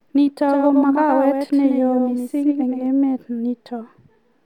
nitok ko magawet ne yoo mising eng emet nitok